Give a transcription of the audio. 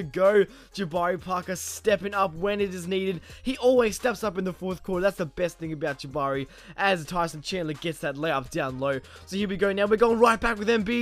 go. Jabari Parker stepping up when it is needed. He always steps up in the fourth quarter. That's the best thing about Jabari. As Tyson Chandler gets that layup down low. So here we go. Now we're going right back with with Embiid